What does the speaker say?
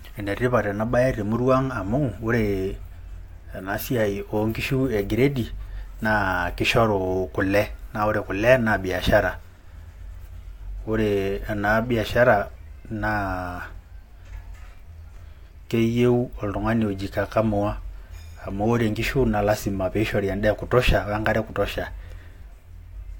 Enetipat enabaye temuruang' amu oree enasiai oonkishu egiredi naa keishoru kole naa kore naa  biashara. Oree ena biashara naa keyeu oltung'ani oijikakamua amu ore nkishu naa lasima peeishori endaa ekutosha oenkare ekutosha.